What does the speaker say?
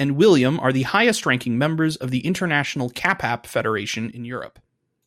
and William are the highest-ranking members of the International Kapap Federation in Europe.